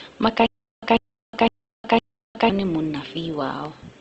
makanitha nĩ mũnabii wao